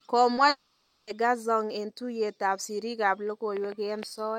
Komwa Nkengasong en tuyeet ab sisiirk ab logoiwek en soet